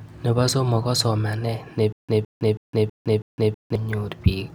Nepo somok ko somanet akonyor piik